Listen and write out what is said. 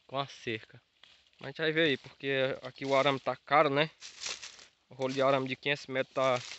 Com a cerca. Mas a gente vai ver aí, porque aqui o arame tá caro, né? O rolo de arame de 500 metros tá